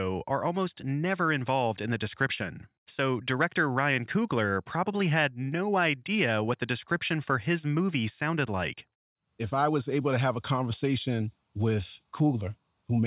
are almost never involved in the description. So, director Ryan Coogler probably had no idea what the description for his movie sounded like. If I was able to have a conversation with Coogler, who